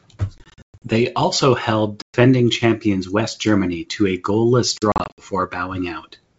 They also held defending champions West Germany to a goalless draw before bowing out.